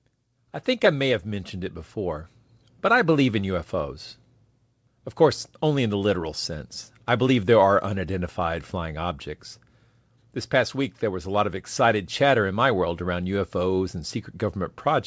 I think I may have mentioned it before, but I believe in UFOs. Of course, only in the literal sense. I believe there are unidentified flying objects. This past week, there was a lot of excited chatter in my world around UFOs and secret government projects